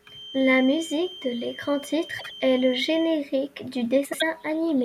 La musique de l'écran titre est le générique du dessin animé.